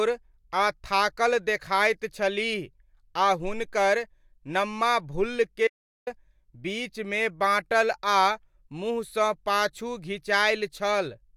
आ थाकल देखाइत छलीह आ हुनकर नम्मा भुल्ल बीचमे बाँटल आ मुँहसँ पाछू घीचायल छल।